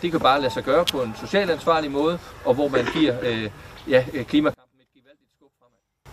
det kan bare lade sig gøre på en socialt ansvarlig måde, og hvor man giver øh, ja, øh, klimakampen et gevaldigt skub fremad.